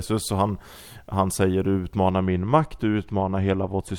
Jesus, och han han säger du utmanar min makt, du utmanar hela vårt